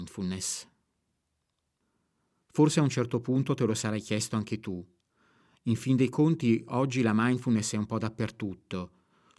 mindfulness? Forse a un certo punto te lo sarai chiesto anche tu. In fin dei conti, oggi la mindfulness è un po' dappertutto,